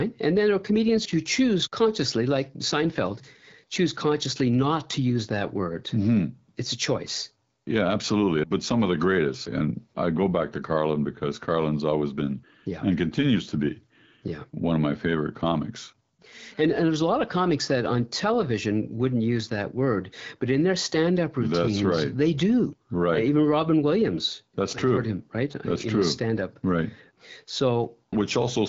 And then there are comedians who choose consciously, like Seinfeld, choose consciously not to use that word. Mm-hmm. It's a choice. Yeah, absolutely. But some of the greatest, and I go back to Carlin because Carlin's always been yeah. and continues to be yeah. one of my favorite comics. And, and there's a lot of comics that on television wouldn't use that word, but in their stand-up routines, right. they do. Right. Even Robin Williams. That's true. Him, right. That's in true. Stand-up. Right. So. Which also